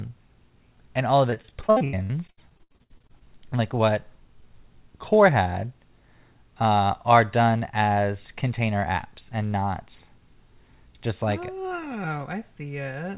and all of its plugins, like what Core uh, are done as container apps and not just like. Oh, I see it.